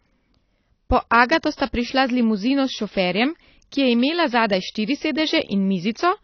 Po Agato sta prišla z limuzino s šoferjem, ki je imela zadaj štiri sedeže in mizico,